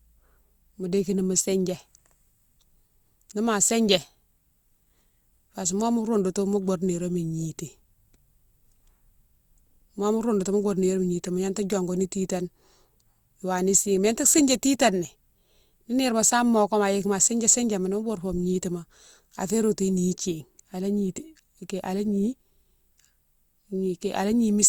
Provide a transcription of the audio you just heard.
mo dékine mo sindjé, nima sindjé parce que moma roundoutou mo boude niroma ignity, moma roundoutou mo boude niroma gnity mo gnata diongouni titane wani sigui, mo gnata sindjé titane né, ni nire ma same mokama a yike mo sindjé- sindjé nimo bourfo gnitima afé rotou ini thine ala gnity, ala gni ala gnini